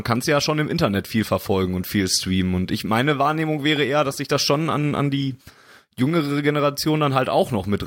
kann es ja schon im Internet viel verfolgen und viel streamen. Und ich meine Wahrnehmung wäre eher, dass sich das schon an, an die jüngere Generation dann halt auch noch mit,